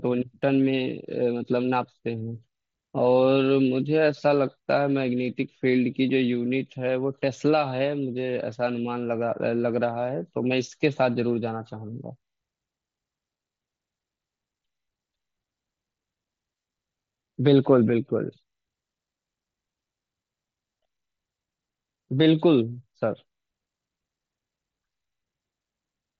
तो न्यूटन में अ, मतलब नापते हैं और मुझे ऐसा लगता है मैग्नेटिक फील्ड की जो यूनिट है वो टेस्ला है मुझे ऐसा अनुमान लगा लग रहा है तो मैं इसके साथ जरूर जाना चाहूंगा बिल्कुल बिल्कुल बिल्कुल सर